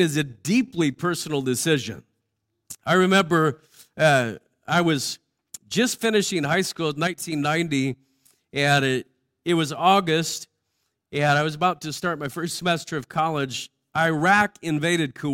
is a deeply personal decision. I remember uh, I was just finishing high school in 1990, and it, it was August, and I was about to start my first semester of college. Iraq invaded